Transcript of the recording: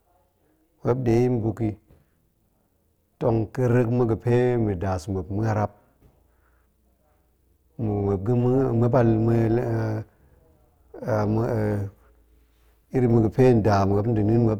muop nɗe mbek yi tong kerek ma̱ ga̱pe ma̱daas muop muarap iri ma̱ ga̱e nda muop nda na̱a̱n muop